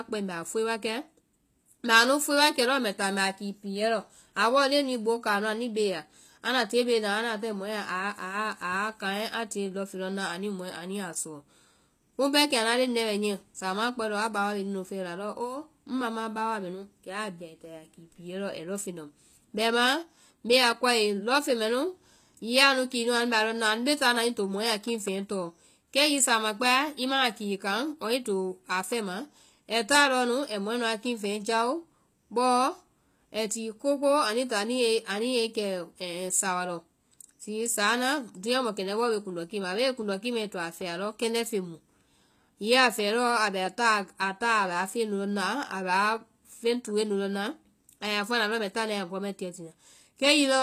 a kpɛe mbɛ a fue wa kɛ, mbɛ anu fue wa kɛ lɔɔ mbɛ ta mbɛ a kii piɛ lɔ, a bɔɔ leŋɛ nu boo ka anua anuĩ bee ya, anda tie bee na anda tae mɔɛ a kaŋɛ a tie lɔŋfeŋ lɔŋ na anui mɔɛ-anuĩ ya sɔɔ. Kumu pɛɛ kɛma na leŋlɛɛ bɛ ninyɛ, samaã a kpɛe lɔɔ a báwaa mɛ nu nu fɛe lɔɔ, a oo ŋmama a báwaa mɛ nu, kɛ a bii ai taa a ya kii piiɛ lɔ ai lɔŋfeŋ lɔŋ. Bɛimaã, mbe a koae? Lɔŋfeŋ mɛnu hiŋi ya a nu kii nu anu bɛ a lɔŋ na anu to mɔɛ a keŋfeŋɛ tɔɔ, kɛ hiŋi sama kpɛa i ma a kii kaŋ ɔɔ i to a fɛma, ai táa lɔɔ nu ai mɔɛ nuã keŋfeŋ nu jao, bɔɔ ai ti kokoo anuĩ táa anu yɛ i kɛ sawa lɔ. Zii sáa na dúunya mɔkɛndɛ́ bɔɔ bee kuŋndɔ kii ma, kuŋndɔ kii maã ai ya fɔ alɔ kɛndɛ́ feŋ mu. Hiŋi a fɛɛ lɔɔ a táa a bɛ a feŋɛ nu lɔŋ na, abɛ aa feŋ tue nu lɔŋ na, i ya fɔ na a lɔ mbɛ tana i la gɔmɛtiɛ tina, kɛ hiŋi